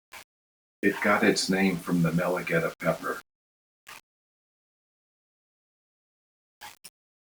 It got its name from the melegueta pepper.